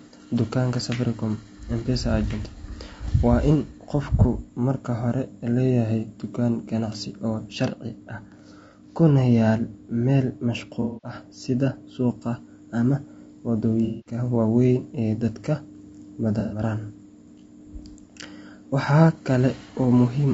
dukaan Safaricom M-Pesa agent waa in qofku marka hore leeyahay dukaan ganacsi oo sharci ah kuna yaal meel mashquul sida suuqa ama waddooyinka waa weyn ee dadka badan maraan. Waxaa kale oo muhiim